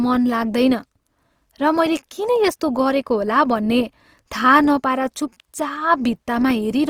मन लाग्दैन र मैले किन यस्तो गरेको होला भन्ने थाहा नपाएर चुपचाप भित्तामा